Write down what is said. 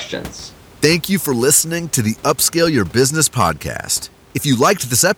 questions. Thank you for listening to the Upscale Your Business podcast. If you liked this